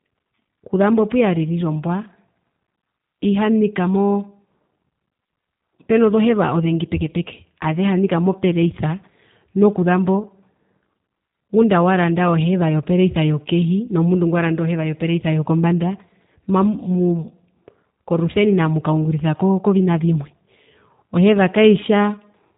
okuzambo puyaririra ombwa ihanika moo penozoheva ozengi peke peke zehanika mopereisa nokuzambo ngunda awaranda oheva yopereisa yokehi nomundu ngwaranda oheva yopereisa yokombanda mamuuu korusenina mukaungurisa koko koviva vimwe, oheva kaitjaa